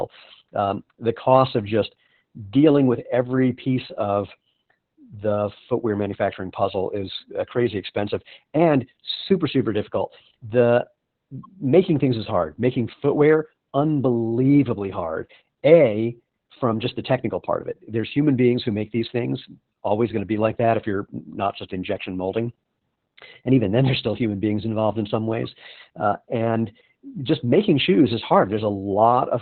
Um, the cost of just dealing with every piece of the footwear manufacturing puzzle is uh, crazy expensive and super super difficult. The making things is hard. Making footwear unbelievably hard. A from just the technical part of it. There's human beings who make these things, always going to be like that if you're not just injection molding. And even then, there's still human beings involved in some ways. Uh, and just making shoes is hard. There's a lot of